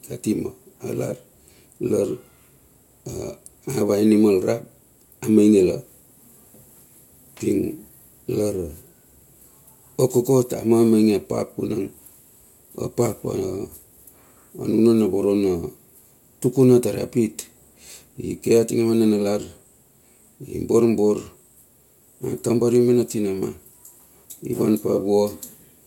a tima. alar lar. ava animal rap a mainge la ping. lar. okokot amamainge apap vuna apap anuna na voro na tukuna tar ia pit. Ike atinge ma nanalar, iborbor. atambari mena tinama, iraon pa.